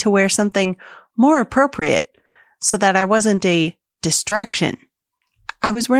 to wear something more appropriate so that I wasn't a distraction. I was